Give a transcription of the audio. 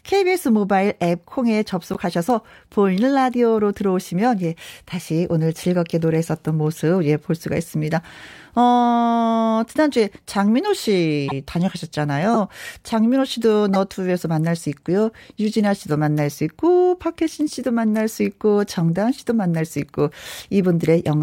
KBS 모바일 앱 콩에 접속하셔서 보이는 라디오로 들어오시면 예, 다시 오늘 즐겁게 노래했었던 모습 예, 볼 수가 있습니다. 어, 지난주에 장민호 씨 다녀가셨잖아요. 장민호 씨도 너튜브에서 만날 수 있고요. 유진아 씨도 만날 수 있고, 박혜신 씨도 만날 수 있고, 정다은 씨도 만날 수 있고, 이분들의